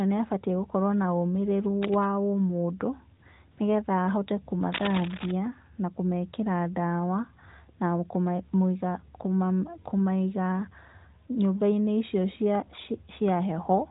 nĩabatie gũkorũo na ũmĩrĩru wa umũndũ, nĩgeetha ahote kũmathabia na kumeekĩra daawa na kũmaiga, kũmaiga nyũmbaine icio cia heho.